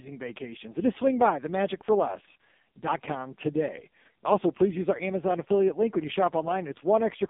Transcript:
vacation. So just swing by the Magic for Less com today. Also, please use our Amazon affiliate link when you shop online. It's one extra